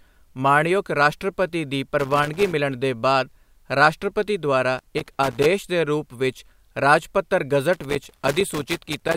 ਮਾਣਯੋਗ ਰਾਸ਼ਟਰਪਤੀ ਦੀ ਪ੍ਰਵਾਨਗੀ ਮਿਲਣ ਦੇ ਬਾਅਦ ਰਾਸ਼ਟਰਪਤੀ ਦੁਆਰਾ ਇੱਕ ਆਦੇਸ਼ ਦੇ ਰੂਪ ਵਿੱਚ ਰਾਜਪੱਤਰ ਗਜ਼ਟ ਵਿੱਚ ਅਧਿਸੂਚਿਤ ਕੀਤਾ